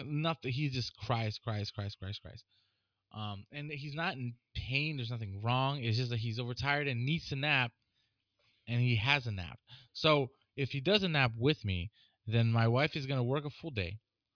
nothing. He just cries, cries, cries, cries, cries. Um, and he's not in pain. There's nothing wrong. It's just that he's overtired and needs a nap, and he has a nap. So if he does a nap with me, then my wife is gonna work a full day,